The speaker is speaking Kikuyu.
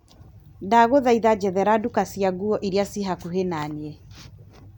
Ndagũthaitha njethera nduka cia nguo iria ciĩ hakuhĩ naniĩ .